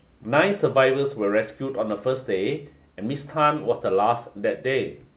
nine survivors were rescued on the first day and Miss Tan was the last that day